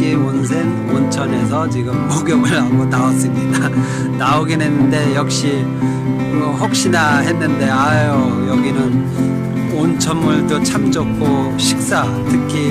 온센 온천에서 지금 목욕을 하고 나왔습니다 나오긴 했는데 역시 뭐 혹시나 했는데 아유 여기는 온천물도 참 좋고 식사 특히